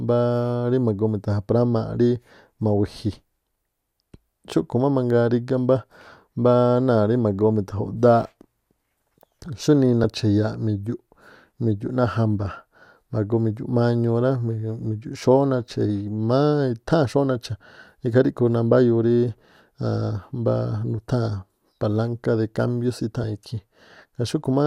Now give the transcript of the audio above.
mbáá rí ma̱goo ma̱tha̱ŋa̱prámaaꞌ rí ma̱wi̱ji̱, xúꞌkhu̱ má mangaa rígá mbá- mbá náa̱ rí mi̱tha̱ju̱ꞌdááꞌ xúnii nacha̱ iyaaꞌ mi̱chu̱ꞌ náa̱ jamba̱a̱, ma̱goo mi̱dxu̱ꞌ mañuu rá, mi̱dxu̱ꞌ xóóꞌ nacha̱ í má i̱tháa̱n xóó na̱cha̱, ikhaa ríꞌkhu̱ nambáyuu rí n rí nutháa̱n palánká de kambiós itháa̱n ikhii̱n. Ngaa̱ xúꞌkhu̱ má